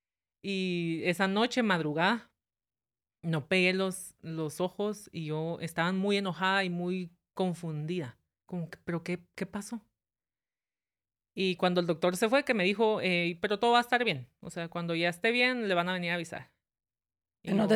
Y esa noche, madrugada, no pegué los, los ojos y yo estaba muy enojada y muy confundida. ¿pero qué, qué pasó? Y cuando el doctor se fue, que me dijo, pero todo va a estar bien. O sea, cuando ya esté bien, le van a venir a avisar. Pero, no te,